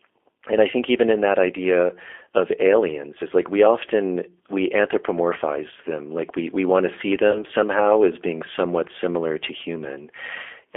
And I think even in that idea of aliens is like we often we anthropomorphize them, like we we want to see them somehow as being somewhat similar to human.